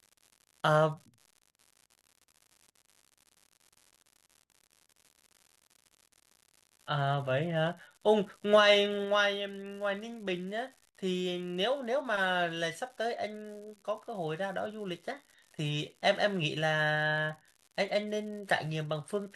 à À vậy hả? Ông ngoài ngoài ngoài Ninh Bình á thì nếu nếu mà là sắp tới anh có cơ hội ra đó du lịch á thì em em nghĩ là anh anh nên trải nghiệm bằng phương